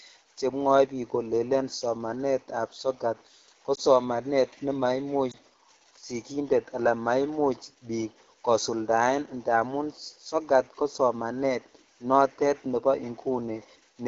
kolelen somanetab sokat ko somanet nemaimuch sikindet anan maimuch biik kosuldaen amun sokat kosomanet notet nebo inguni